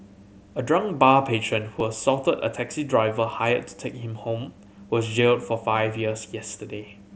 a drunk bar patron who assaulted a taxi driver hired to take him home was jailed for five years yesterday